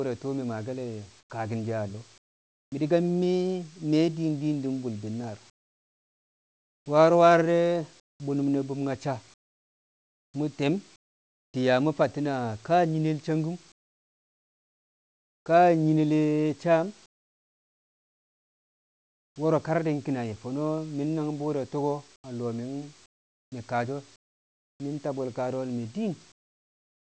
re̱ tṵṵ maake̱l kaaki̱ she̱ a lo̱o̱ mi̱ di̱ mi̱ye̱ me̱e̱ din din di̱ bul bi̱nnaar, warwar de̱ bṵnṵm ne̱ bṵmnyacca mu̱ te̱m di̱ yaa fatti̱n ka nyi̱ne̱ le̱ shankṵm ka nyi̱ne̱ le̱ saam wo̱ro̱ kar di̱ ki̱na nye̱ fo̱no̱ mi̱ nangbṵṵr re̱ tu̱ko̱ lo̱o̱ me̱ kaasho mi̱ ta bwe̱l kaarṵwal me̱ din